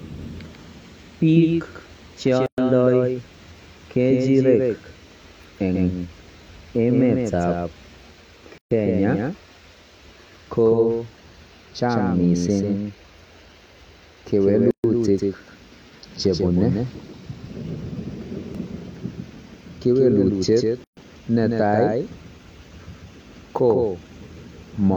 Biik cheoldoi kechirek chechang eng emetab Kenya kochang mising kewelutik chebune. Kewelutiet netai ko